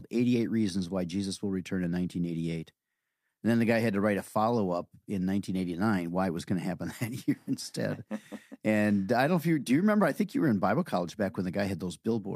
88 reasons why jesus will return in 1988 and then the guy had to write a follow-up in 1989 why it was going to happen that year instead and i don't know if you do you remember i think you were in bible college back when the guy had those billboards